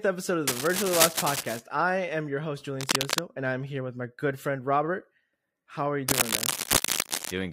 episode of the Virtually Lost podcast. I am your host, Julian Cioso, and I'm here with my good friend, Robert. How are you doing, man? Doing